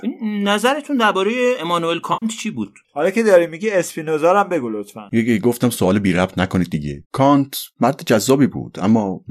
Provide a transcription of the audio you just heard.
نظرتون درباره امانوئل کانت چی بود حالا که داری میگی اسپینوزا هم بگو لطفا گفتم سوال بی ربط نکنید دیگه کانت مرد جذابی بود اما